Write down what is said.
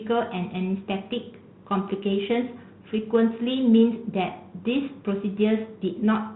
and anaesthetic complications frequently meant that these procedures did not